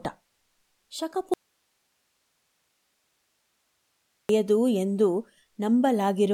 ಶಕಪೂರ್ವ ಹಳೆಯದು ಎಂದು ನಂಬಲಾಗಿರುವ